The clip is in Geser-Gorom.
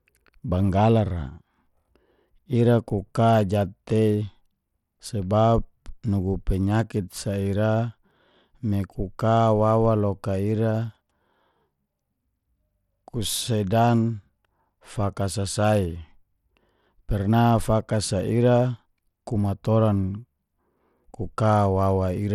Banggala ra, ira ku ka jatei sebab nugu penyakit sa ira me ku ka wawa loka ira kusedan fakasasai. Pernah fakasa ira, ku matoran ku ka wawa